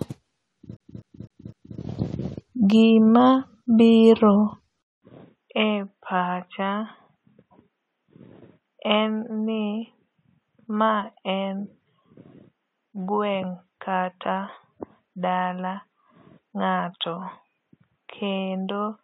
gima biro e pacha en ni ma en gweng' kata dala ng'ato. Kendo